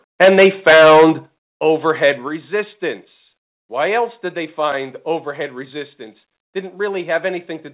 And they found overhead resistance. Why else did they find overhead resistance? Didn't really have anything to